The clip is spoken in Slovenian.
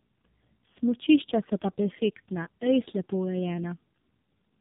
Smučišča so pa perfektna, res lepo urejena.